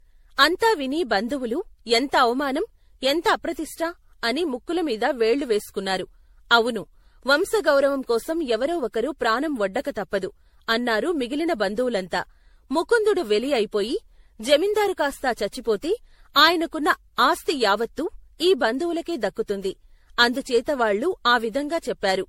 అంతా విని బంధువులు, ఎంత అవమానం ! ఎంత అప్రతిష్ఠ! అని ముక్కుల మీద వేళ్ళు వేసుకున్నారు. అవును! వంశగౌరవం కోసం ఎవరో ఒకరు ప్రాణం ఒడ్డక తప్పదు ! అన్నారు మిగిలిన బంధువులంతా. ముకుందుడు వెలి అయిపోయి, జమీందారు కాస్తా చచ్చిపోతే ఆయనకున్న ఆస్తి యావత్తూ ఈ బంధువులకే దక్కుతుంది. అందుచేత వాళ్ళు ఆ విధంగా చెప్పారు.